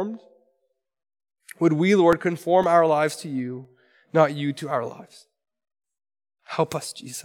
Would we, Lord, conform our lives to you, not you to our lives? Help us, Jesus.